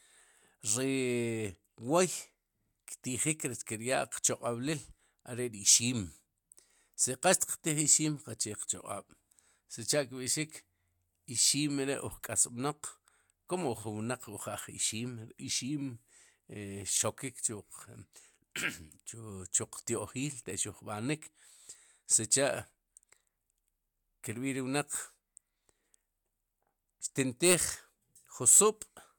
Ri wooy ktijik rech kiryaa qchaq'ab'lil, are ri ixim si qal xtiqtij ixim qaqchee qchaq'aab' sicha'kb'ixik ixiim re'uj k'sb'naq kumuj wnaq uj aj ixiim ixiim e xokik chu qtyo'jil te xuj b'anik sicha'ki rb'iij ri wnaq xtintij jun sub'